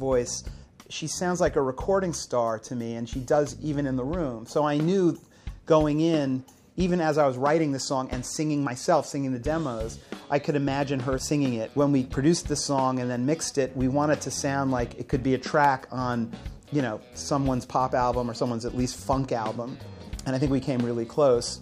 voice. She sounds like a recording star to me, and she does even in the room. So I knew going in, even as I was writing the song and singing myself, singing the demos, I could imagine her singing it. When we produced the song and then mixed it, we wanted to sound like it could be a track on, you know, someone's pop album or someone's at least funk album. And I think we came really close